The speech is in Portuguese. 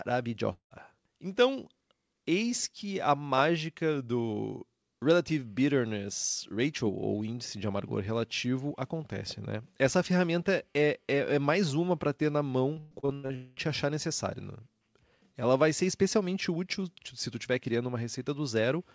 maravilhosa. Então, eis que a mágica do Relative Bitterness Rachel, ou Índice de Amargor Relativo, acontece, né? Essa ferramenta é, é, é mais uma para ter na mão quando a gente achar necessário. Né? Ela vai ser especialmente útil se tu estiver criando uma receita do zero